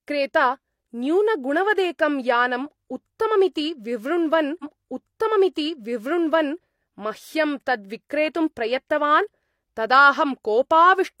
न्यूनगुणवदेकं यानम् उत्तममिति विवृण्वन् मह्यं तद्विक्रेतुं प्रयत्तवान्, तदाऽहं कोपाविष्टः